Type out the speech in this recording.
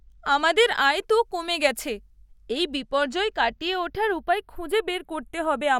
আমাদের আয় তো কমে গেছে! এই বিপর্যয় কাটিয়ে ওঠার উপায় খুঁজে বের করতে হবে